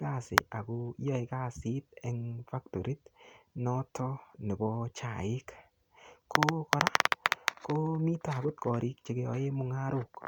kasiit ago yoee kasiit en factorii noton nebo chaiik, agoo koraa ko taguu koriik chegeyoeen mungarook